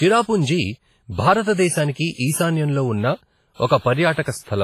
చిరాపుంజి భారతదేశానికి ఈశాన్యంలో ఉన్న ఒక పర్యాటక స్థలం.